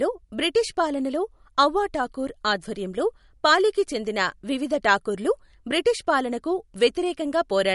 British పాలనలో ఔవా ఠాకూర్ ఆధ్వర్యంలో పాలికి చెందిన వివిధ ఠాకూర్ లు బ్రిటిష్ పాలనకు వ్యతిరేకంగా